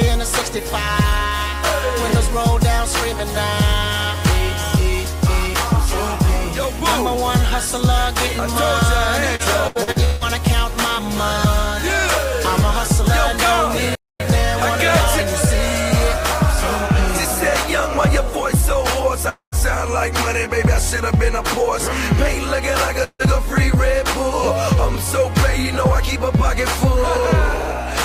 365. Windows roll down, screaming now. I'm a one hustler getting I money. Why you wanna count my money? I'm a hustler, Yo, don't need that you. she said, young, why your voice so hoarse? I sound like money, baby, I should've been a Porsche. Paint looking like a sugar-free Red Bull. I'm so paid, you know I keep a pocket full